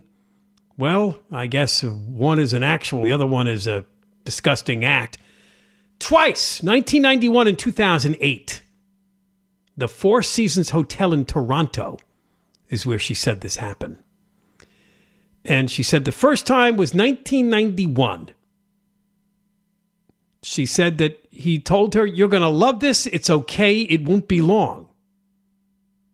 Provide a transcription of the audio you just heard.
well, I guess one is an actual the other one is a disgusting act. Twice, 1991 and 2008. The Four Seasons Hotel in Toronto is where she said this happened. And she said the first time was 1991. She said that he told her, You're going to love this. It's okay. It won't be long.